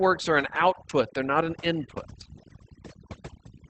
works are an output, they're not an input.